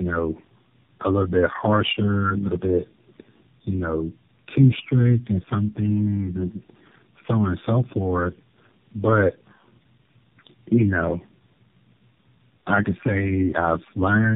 know, a little bit harsher, a little bit, you know, too strict in some things and so on and so forth. But, you know, I can say I've learned,